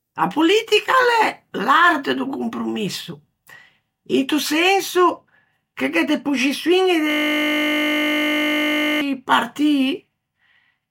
A politica a l'é l'arte do compromisso, into senso che gh'é de poxiçioin partii,